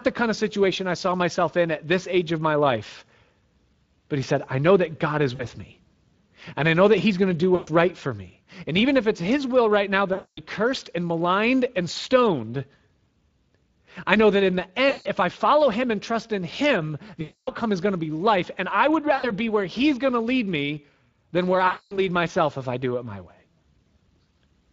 the kind of situation I saw myself in at this age of my life. But he said, I know that God is with me. And I know that he's going to do what's right for me. And even if it's his will right now that cursed and maligned and stoned, I know that in the end, if I follow him and trust in him, outcome is going to be life. And I would rather be where he's going to lead me than where I lead myself if I do it my way.